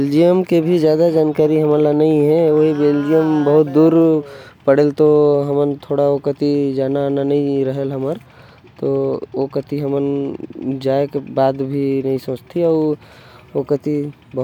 बेल्जियम के बारे म मोके कुछ पता नही हवे। न मोके वहा कही जाना हवे। वहा भी पैसा वाला पार्टी रहथे। जेमन के व्यापार